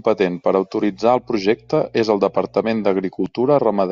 competent per autoritzar el projecte és el Departament d'Agricultura, Ramaderia,